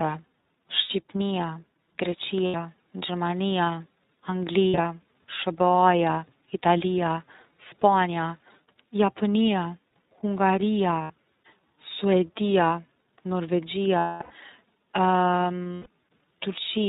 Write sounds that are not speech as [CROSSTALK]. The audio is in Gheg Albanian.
Shqipnia, Greqia, Gjermania, Anglia, SHBA-ja, Italia, Spanja, Japonia, Hungaria, Suedia, Norvegjia [HESITATION] Turqia,